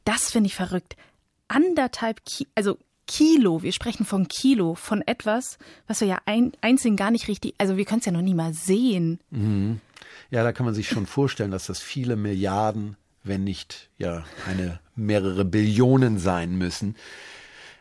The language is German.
Das finde ich verrückt anderthalb Ki also Kilo, wir sprechen von Kilo, von etwas, was wir ja ein, einzeln gar nicht richtig, also wir können es ja noch nie mal sehen. Mhm. Ja, da kann man sich schon vorstellen, dass das viele Milliarden, wenn nicht ja eine mehrere Billionen sein müssen,